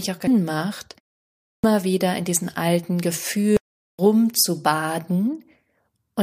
mich auch gar Sinn macht, immer wieder in diesen alten Gefühlen rumzubaden. Und